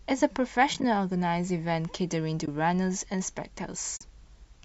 it's a professional organised event catering to runners and spectators